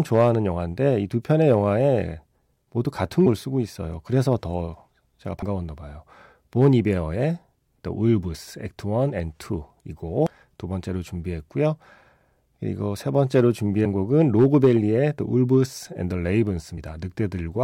좋아하는 영화인데 이 두 편의 영화에 모두 같은 곡을 쓰고 있어요. 그래서 더 제가 반가웠나 봐요. 본 이베어의 The Wolves Act 1 and 2 이 곡 두 번째로 준비했고요. 그리고 세 번째로 준비한 곡은 로그벨리의 The Wolves and the Ravens입니다. 늑대들과